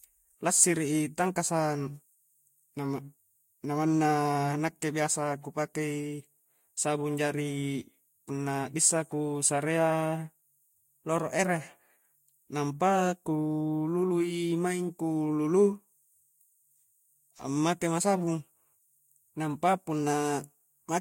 Lassiri i tangkasa na ma-na manna nakke biasa ku pakei sabung jari punna bissa ku sarea rolo ere nampa ku lului maing ku lulu a'make ma sabung nampa punna